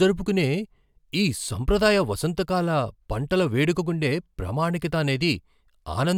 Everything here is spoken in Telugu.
జరుపుకునే ఈ సాంప్రదాయ వసంతకాల పంటల వేడుకకుండే ప్రామాణికత అనేది